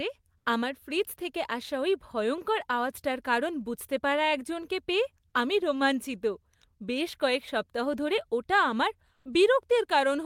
আমার ফ্রিজ থেকে আসা ওই ভয়ঙ্কর আওয়াজটার কারণ বুঝতে পারা একজনকে পেয়ে আমি রোমাঞ্চিত, বেশ কয়েক সপ্তাহ ধরে ওটা আমার বিরক্তির কারণ